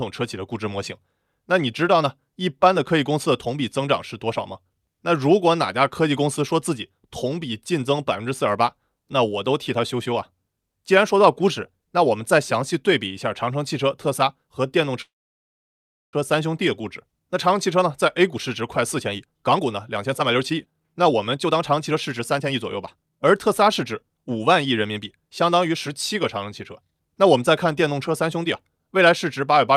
统车企的估值模型，那你知道呢？一般的科技公司的同比增长是多少吗？那如果哪家科技公司说自己同比净增百分之四点八？那我都替他羞羞啊！既然说到估值，那我们再详细对比一下长城汽车、特斯拉和电动车三兄弟的估值。那长城汽车呢，在 A 股市值快四千亿，港股呢两千三百六十七亿，那我们就当长城汽车市值三千亿左右吧。而特斯拉市值五万亿人民币，相当于十七个长城汽车。那我们再看电动车三兄弟啊，未来市值八百八